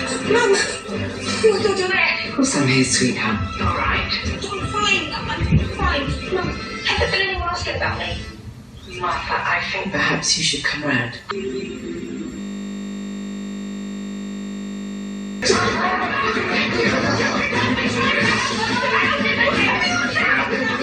perhaps you should come round.